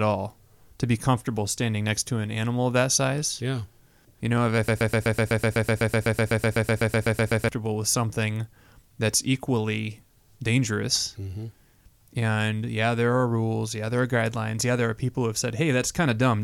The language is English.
all to be comfortable standing next to an animal of that size. Yeah. You know, have I comfortable with something that's equally dangerous. Mm-hmm. And yeah, there are rules. Yeah, there are guidelines. Yeah, there are people who have said, hey, that's kind of dumb.